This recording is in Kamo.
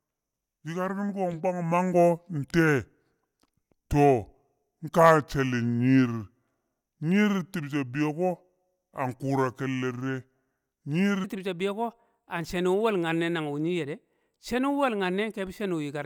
yikar kin ko bwang mango nte to, nka shele nyidir. Nyidir tub she biyo ko an kuura kelle dire. Nyidir tib she biyo ko a nshe ni wu nwell nyanne nang wu nyin ye de- shenu nwel nyanne, kebi shenu yikar